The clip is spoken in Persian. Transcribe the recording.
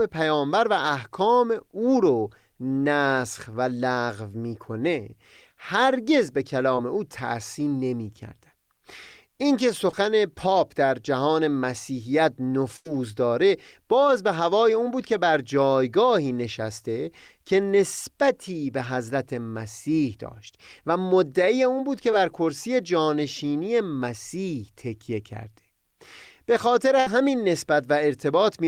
پیامبر و احکام او رو نسخ و لغو میکنه هرگز به کلام او تحسین نمی کردن. اینکه سخن پاپ در جهان مسیحیت نفوذ داره باز به هوای اون بود که بر جایگاهی نشسته که نسبتی به حضرت مسیح داشت و مدعی اون بود که بر کرسی جانشینی مسیح تکیه کرده به خاطر همین نسبت و ارتباط